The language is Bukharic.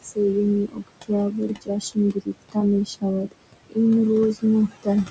сеюми октябр ҷашн гирифта мешавад. Ин рӯз муттаҳид